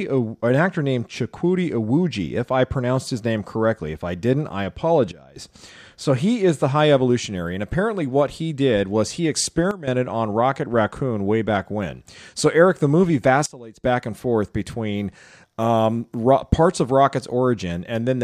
an actor named Chukwudi Iwuji. If I pronounced his name correctly, if I didn't, I apologize. So he is the High Evolutionary, and apparently what he did was he experimented on Rocket Raccoon way back when. So Eric, the movie vacillates back and forth between um, ro- parts of Rocket's origin, and then the